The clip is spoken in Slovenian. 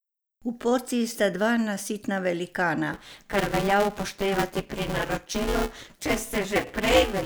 V porciji sta dva nasitna velikana, kar velja upoštevati pri naročilu, če ste že prej